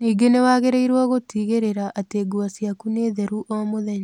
Ningĩ nĩ wagĩrĩirũo gũtigĩrĩra atĩ nguo ciaku nĩ theru o mũthenya.